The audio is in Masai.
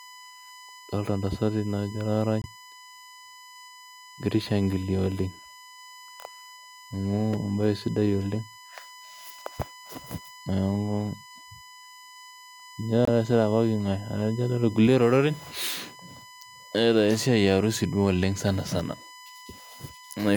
adolta ntasati nagira arany, egira aishankilia oleng. Amu ebae sidai oleng, neeku ninye taata eesita pooking'ae, atejo kulie oreren, neeta ake esiai e arusi duo oleng sanasana. Naa